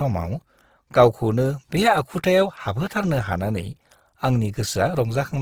समाव गावखौनो बे आखुथायाव हाबहोथारनो हानानै आंनि गोसोआ रंजाखांनाय